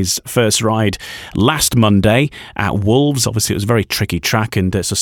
his first ride last Monday at Wolves. Obviously, it was a very tricky track and uh,